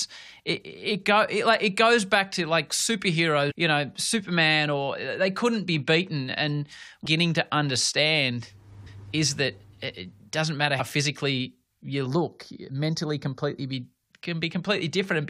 it, it go it, like it goes back to like superheroes you know superman or uh, they couldn't be beaten and beginning to understand is that uh, it doesn't matter how physically you look mentally completely be can be completely different and